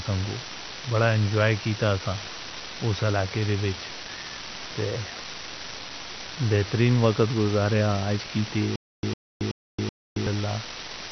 سن کو، بڑا انجوائے کیتا اساں اس علاقے دے وچ، تے بہترین وقت گزاریا، عاشق کیتے الحمدللہ